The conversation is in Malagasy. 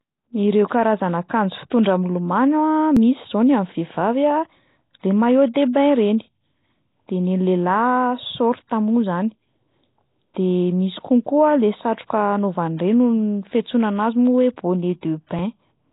Ireo karazan'akanjo fitondra milomano a: misy zao ny an'ny vehivavy a le maillot de bain reny, de ny an'ny lehilahy a short moa zany de misy konko a le satroka anaovana ireny n- fiantsoana anazy moa hoe bonnet de bain.